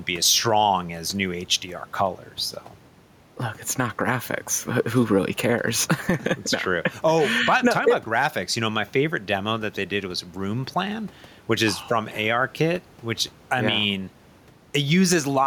be as strong as new hdr colors so look, it's not graphics. Who really cares? It's no. true. Oh, but no, talking it, about graphics, you know, my favorite demo that they did was Room Plan, which is oh, from Kit. which I yeah. mean, it uses